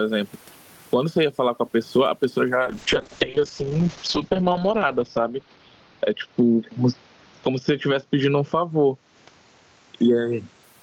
exemplo. Quando você ia falar com a pessoa, a pessoa já te atende, assim, super mal-humorada, sabe? É tipo, como, se- como se você estivesse pedindo um favor. E aí,